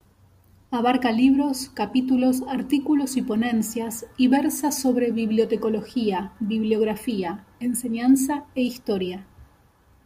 Abarca libros, capítulos, artículos y ponencias y versa sobre bibliotecología, bibliografía, enseñanza e historia.